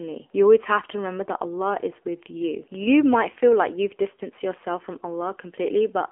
lonely. You always have to remember that Allah is with you. You might feel like you've distanced yourself from Allah completely, but